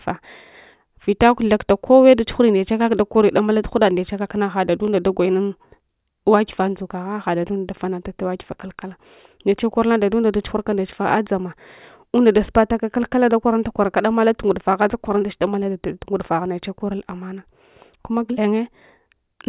fah vita thakuta kowe dachughure ndeche kak dakoir damala tughudad ndeche kakna hadadunda dagoyanun iyawa giva ndzughs agha ɗaɗadunde dafanata tewagifa kalkala neche korulna dadunda dachuguuraka ndechefah adzama unda dasuparak kalakala dakwarun takwaraka damala tungudufa gha dalwranunach damele tu'ngu udufagha neche korul amana kuma gulenye